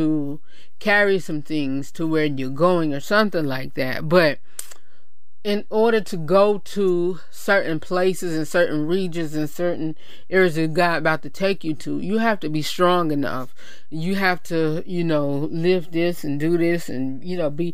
to carry some things to where you're going or something like that but in order to go to certain places and certain regions and certain areas that God about to take you to, you have to be strong enough. You have to, you know, live this and do this and, you know, be